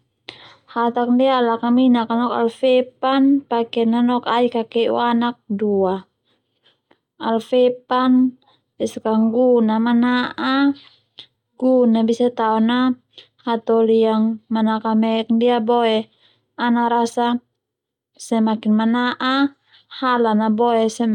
hatak ndia lakaminak nok ala fepan pake nanok ai kakeu anak dua ala fepan besak ka gun mana'a gun a bisa tao na hatoli yang manakamek ndia boe ana rasa semakin mana'a halan a boe